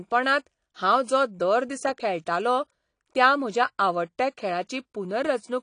ल्हानपणांत हांव जो दर दिसा खेळटालों त्या म्हज्या आवडट्या खेळाची पुनर्रचणूक